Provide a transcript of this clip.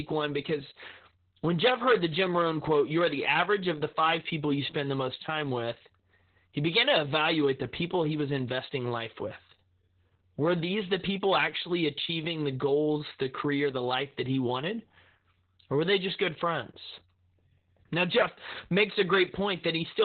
one because when Geoff heard the Jim Rohn quote, you are the average of the five people you spend the most time with, he began to evaluate the people he was investing life with. Were these the people actually achieving the goals, the career, the life that he wanted? Or were they just good friends? Now, Geoff makes a great point that he still